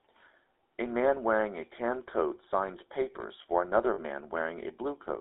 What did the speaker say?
A man wearing a tan coat signs papers for another man wearing a blue coat.